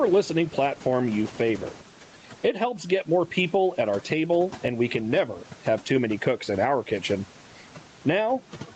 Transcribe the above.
listening platform you favor. It helps get more people at our table, and we can never have too many cooks in our kitchen. Now, back